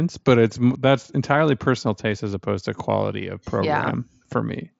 but it's that's entirely personal taste as opposed to quality of program yeah. for me.